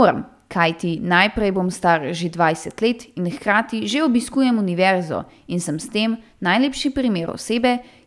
morem, kajti najprej bom star že dvajset let in hkrati že obiskujem univerzo in sem s tem najlepši primer osebe,